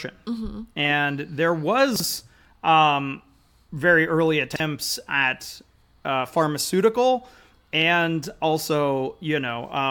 mm-hmm. and there was um, very early attempts at uh, pharmaceutical and also you know